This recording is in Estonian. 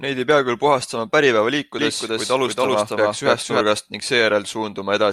Neid ei pea küll puhastama päripäeva liikudes, kuid alustama peaks ühest nurgast ning seejärel suunduma